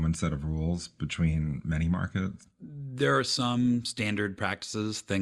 set of rules between many markets? There are some standard practices,